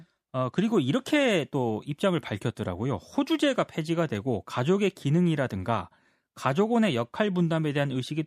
어, 그리고 이렇게 또 입장을 밝혔더라고요. 호주제가 폐지가 되고 가족의 기능이라든가 가족원의 역할 분담에 대한 의식이